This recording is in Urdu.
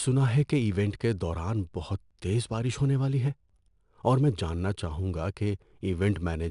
سنا ہے کہ ایونٹ کے دوران بہت تیز بارش ہونے والی ہے اور میں جاننا چاہوں گا کہ ایونٹ مینیجر